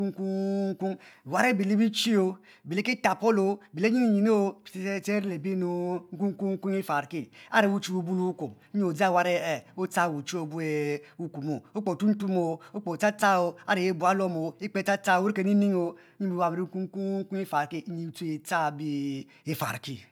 nkum kun kun biwar abi le bichi bi likitapol bili ma kuano te te iri le binu nku kun ifa ki are wuchi wubule wukuom nyi odzang wan aye itchar wuchio obue wukumu okpe oyuom tuomo okpe otchar ctchar are ye bualuom le nkening nyi biwarr biri nkunku bifarki nyi tchar bifa ki